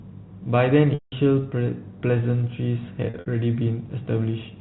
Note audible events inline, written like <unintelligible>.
by then initial <unintelligible> pleasantries had already been established